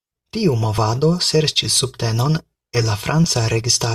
Tiu movado serĉis subtenon el la Franca registaro